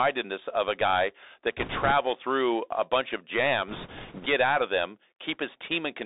mindedness of a guy that can travel through a bunch of jams, get out of them, keep his team in